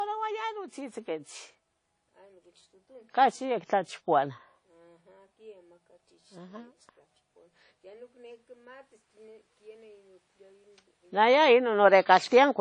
yeh non tzihtziquitzih. Ocachi yec tlacpiana. Aja quemah yeh yeh inon quiniqui quimatis. Neh no inon caltienco